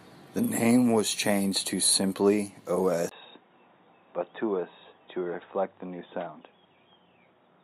The name was changed to simply Os Batutas to reflect the new sound.